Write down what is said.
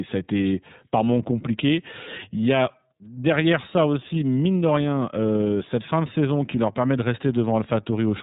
ça a été par moments compliqué. Il y a derrière ça aussi, mine de rien, euh, cette fin de saison qui leur permet de rester devant Tauri au